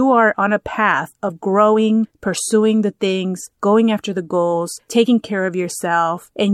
are on a path of growing, pursuing the things, going after the goals, taking care of yourself, and